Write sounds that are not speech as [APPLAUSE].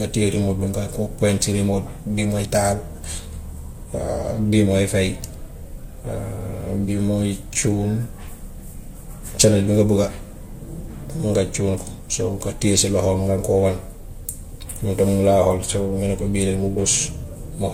nga téye remote bi nga comprend si remote bi, bii mooy taal, [HESITATION] bii mooy fay [HESITATION] bii mooy choose chanel bi nga bugga nga choose ko. So nga téye si loxoom nga koo wan, moom tam mu ngi laa xool, so nga ne ko bii la mu bës mu